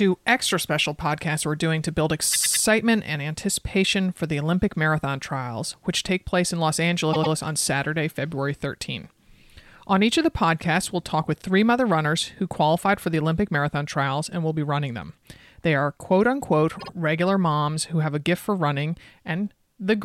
two extra special podcasts we're doing to build excitement and anticipation for the Olympic marathon trials, which take place in Los Angeles on Saturday, February 13. On each of the podcasts, we'll talk with three mother runners who qualified for the Olympic marathon trials and will be running them. They are quote unquote regular moms who have a gift for running and the